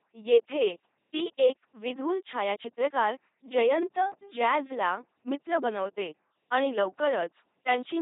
येथे ती एक विधुर छायाचित्रकार जयंत 'जॅझ'ला मित्र बनवते आणि लवकरच त्यांची